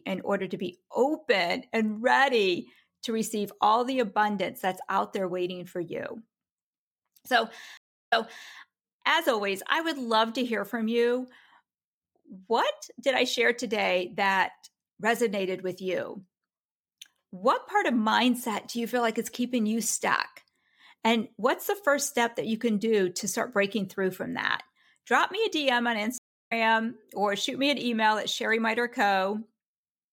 in order to be open and ready to receive all the abundance that's out there waiting for you. So, as always, I would love to hear from you. What did I share today that resonated with you? What part of mindset do you feel like is keeping you stuck? And what's the first step that you can do to start breaking through from that? Drop me a DM on Instagram or shoot me an email at sherrymiterco